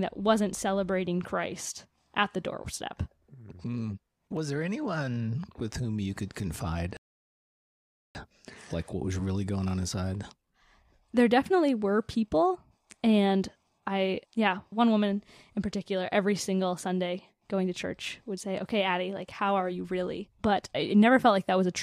that wasn't celebrating Christ at the doorstep. Mm-hmm. Was there anyone with whom you could confide, like what was really going on inside? There definitely were people. And I, yeah, one woman in particular, every single Sunday going to church would say, Okay, Addy, like, how are you really? But it never felt like that was a